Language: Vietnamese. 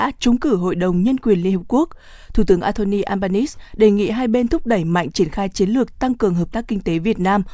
trúng cử Hội đồng Nhân quyền Liên Hợp Quốc. Thủ tướng Anthony Albanese đề nghị hai bên thúc đẩy mạnh triển khai chiến lược tăng cường hợp tác kinh tế Việt Nam,